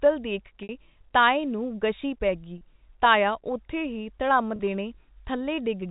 ਦੇਖਕੇ ਤਾਏ ਨੂੰ ਗਸ਼ੀ ਪੇਗੀ ਤਾਇਆ ਉੱਥੇ ਹੀ ਧੜਮ ਦੇਣੇ ਥੱਲੇ ਡਿੱਗ